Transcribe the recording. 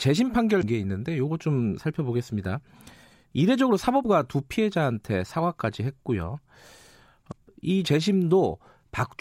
재심 판결 게 있는데 요거 좀 살펴보겠습니다. 이례적으로 사법부가 두 피해자한테 사과까지 했고요. 이 재심도